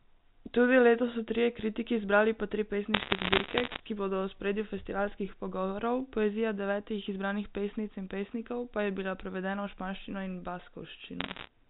Tudi letos so trije kritiki izbrali po tri pesniške zbirke, ki bodo v ospredju festivalskih pogovorov, poezija devetih izbranih pesnic in pesnikov pa je bila prevedena v španščino in baskovščino.